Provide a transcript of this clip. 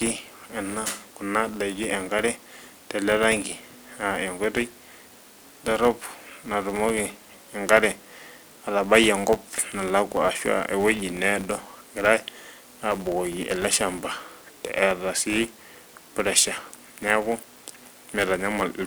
ena, kuna daiki enkare tele tanki aa enkoitoi dorop natumoki enkare atabai enkop nalakwa ashu ewueji needo egirae abukoki ele shamba eeta sii pressure , neeku mitanyal